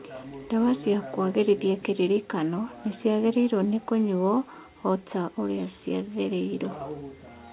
Ndawa cia kwagĩrithia kĩririkano ciagĩrĩirwo nĩ kũnyuo ta ũrĩa ciathĩrĩirwo